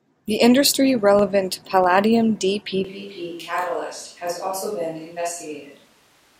The industrially-relevant palladium-dppp catalyst has also been investigated.